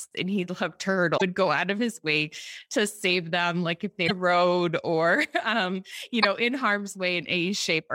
and he loved turtles. would go out of his way to save them, like if they the road or um, you know in harm's way in any shape